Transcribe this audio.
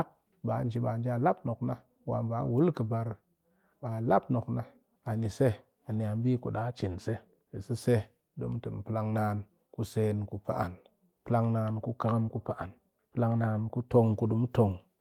dak, ba nji. ba lap nok wa ba wul kɨbar a nji ba lap nok na a ni mbi ku da cin se, pe sese di mu te mu plang naan ku sen ku pɨ an. plang naan ku khakam ku pɨ an plang naan tong ku dɨ mu tong